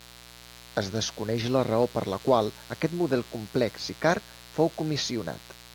Es desconeix la raó per la qual aquest model complex i car fou comissionat.